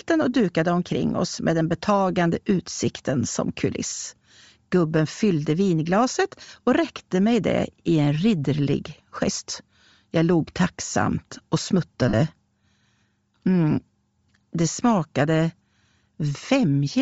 och dukade omkring oss med den betagande utsikten som kuliss. Gubben fyllde vinglaset och räckte mig det i en ridderlig gest. Jag log tacksamt och smuttade. Mm, det smakade